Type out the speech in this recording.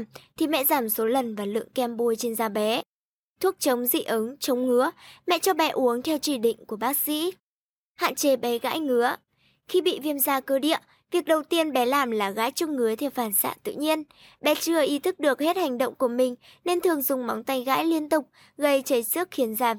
thì mẹ giảm số lần và lượng kem bôi trên da bé. Thuốc chống dị ứng, chống ngứa, mẹ cho bé uống theo chỉ định của bác sĩ hạn chế bé gãi ngứa. Khi bị viêm da cơ địa, việc đầu tiên bé làm là gãi chung ngứa theo phản xạ tự nhiên. Bé chưa ý thức được hết hành động của mình nên thường dùng móng tay gãi liên tục, gây chảy xước khiến da